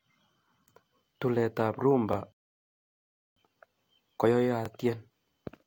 tulet ap rumba koyoyo atien